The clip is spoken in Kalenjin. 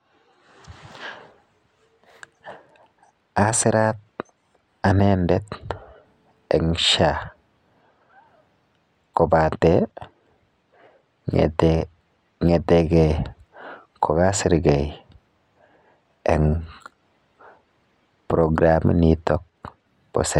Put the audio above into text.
Asirat anendet eng SHA kobate kong'ete kokasirgei eng programinitok po